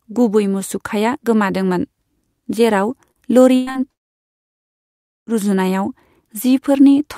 गुबै मुसुखाया गोमादोंमोन, जेराव ल'रियान रुजुनायाव जिफोरनि